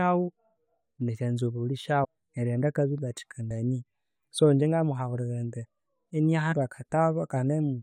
syaghu nesyanzobolhi syaghunerighenda akabimathikangania. So ingye ngamuhabulhira indi atholere iniahamba akatabu akenomo